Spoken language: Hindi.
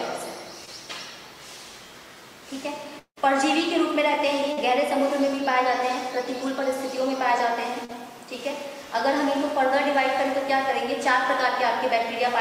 है ठीक है परजीवी के रूप में रहते हैं ये गहरे समुद्र में भी पाए जाते हैं प्रतिकूल परिस्थितियों में पाए जाते हैं ठीक है अगर हम इनको फर्दर डिवाइड करें तो क्या करेंगे चार प्रकार के आपके बैक्टीरिया